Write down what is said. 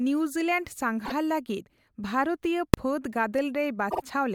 New Zealand ᱥᱟᱸᱜᱷᱟᱨ ᱞᱟᱹᱜᱤᱫ ᱵᱷᱟᱨᱚᱛᱤᱭᱚ ᱯᱷᱟᱹᱫᱜᱟᱫᱮᱞ ᱨᱮᱭ ᱵᱟᱪᱷᱟᱣ